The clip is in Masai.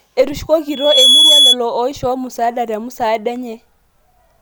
Etushukokitio emurua lelo oishoo musaada te musaada enye